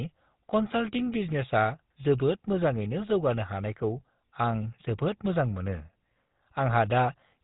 consulting बिजनेसआ जोबोद मोजाङैनो जौगानो हानायखौ आं जोबोद मोजां मोनो, आंहा दा